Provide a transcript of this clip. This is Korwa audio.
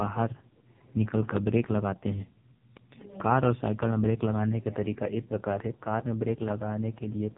के ब्रेक लगाये जाथे